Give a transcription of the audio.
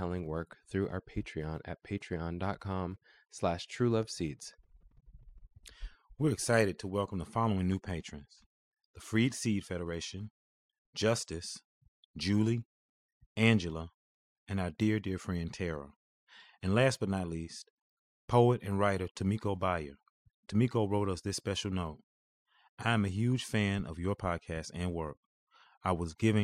work through our Patreon at patreon.com slash trueloveseeds. We're excited to welcome the following new patrons. The Freed Seed Federation, Justice, Julie, Angela, and our dear, dear friend Tara. And last but not least, poet and writer Tamiko Beyer. Tamiko wrote us this special note. I am a huge fan of your podcast and work. I was giving